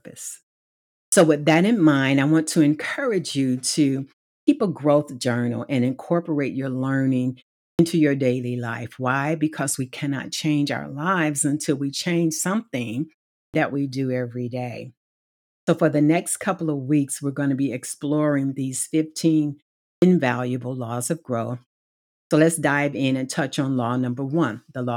purpose. So, with that in mind, I want to encourage you to keep a growth journal and incorporate your learning into your daily life. Why? Because we cannot change our lives until we change something that we do every day. So, for the next couple of weeks, we're going to be exploring these 15 invaluable laws of growth. So let's dive in and touch on law number one the law